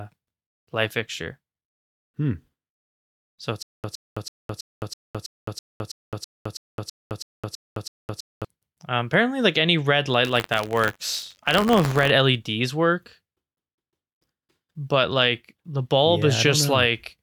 light fixture. Hmm. So it's Um, apparently, like any red light like that works. I don't know if red LEDs work, but like the bulb yeah, is just like